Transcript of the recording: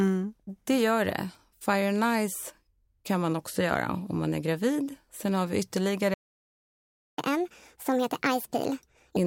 Mm. Det gör det. Fire Nice kan man också göra om man är gravid. Sen har vi ytterligare en som heter Ice Peel